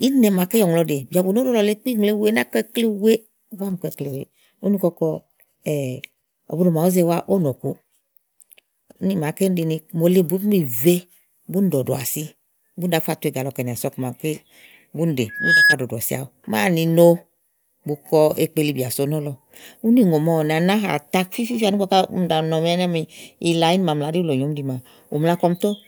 íìnnɛ màaké yɔŋlɔ̀ɔ ɖè bìà bù no óɖo lɔ lèe kpí ùŋle wèe ná kɔ ikle wèe, ú ná kɔ ikle wèe úni kɔkɔ ɛ̀ buɖò màaɖu ùúze wa óò nɔ̀kuù. úni màaké úni ɖi ni mòole bùú mi vèe búni ɖɔ̀ɖɔ̀àsì búni ɖàá fa ɖɔ̀ɖɔ̀à si aɖu máàni no bu kɔ ekpelibìà so nɔ́lɔ úni ùgò màa ɔ̀nami ná hà ta fífífí ani ígbɔ á ɔmi ɖàa nɔ ɛnɛ́ áàmi ɛnɛ́ ni ìla ìmaamlà ɛɖí